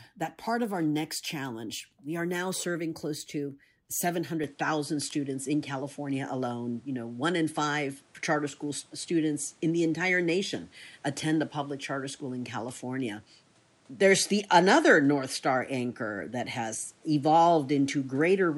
that part of our next challenge, we are now serving close to 700,000 students in California alone. You know, one in five charter school students in the entire nation attend a public charter school in California there's the another North Star anchor that has evolved into greater